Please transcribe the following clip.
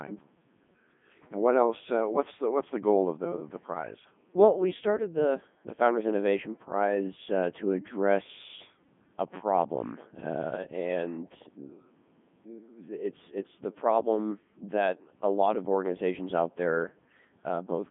time. And what else? Uh, what's the what's the goal of the the prize? Well, we started the the Founders Innovation Prize uh, to address a problem, uh, and it's it's the problem that a lot of organizations out there uh, both